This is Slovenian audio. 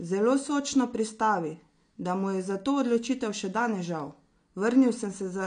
Zelo sočno pristavi, da mu je za to odločitev še danes žal: "Vrnil sem se